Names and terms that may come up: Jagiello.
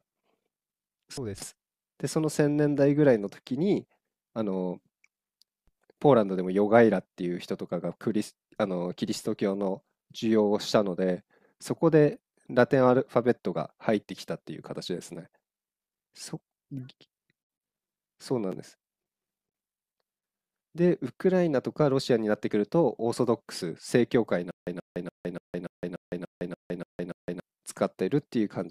そうです。で、その1000年代ぐらいの時に、あのポーランドでもヨガイラっていう人とかがクリス、あのキリスト教の授業をしたので、そこでラテンアルファベットが入ってきたっていう形ですね。そ、そうなんです。で、ウクライナとかロシアになってくると、オーソドックス、正教会な使っているっていう感